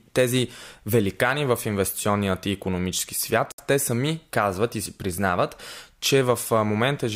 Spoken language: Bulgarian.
тези великани в инвестиционният и економически свят, те сами казват и си признават, че в момента